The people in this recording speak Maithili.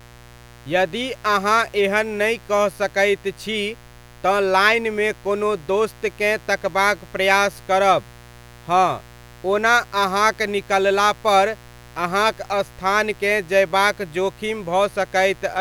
यदि अहाँ एहन नहि कऽ सकैत छी तँ लाइनमे कोनो दोस्तकेँ तकबाक प्रयास करब, हओना अहाँक निकललापर अहाँक स्थानकेँ जयबाक जोखिम भऽ सकैत